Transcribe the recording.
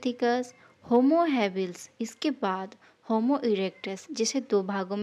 होमोहेबिल्स इसके बाद होमो इरेक्टस जिसे दो भागों